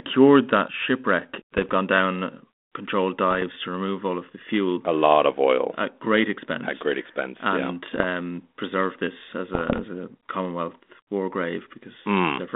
secured that shipwreck. They've gone down controlled dives to remove all of the fuel. A lot of oil at great expense. At great expense, and yeah. um, preserve this as a as a Commonwealth war grave because mm. they're